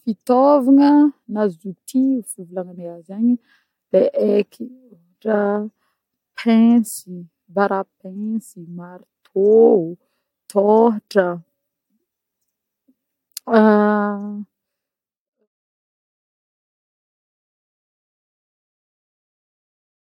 fitôvagna na zotie fivolagnane azy agny le eky ôhatra pince, bara pince, martô, tôhatra, tenaille tsy eky agnarany amin'ny teny gasy